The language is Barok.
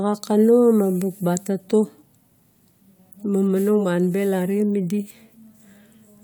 busagukano mabu bata tu momong vienbel mon aregen me di